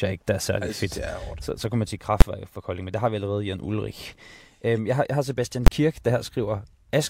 jeg ikke, der er særlig fedt. Så, så kan man sige kraftværk for Kolding, men det har vi allerede Jan Ulrik. Øhm, jeg, har, jeg har Sebastian Kirk, der her skriver,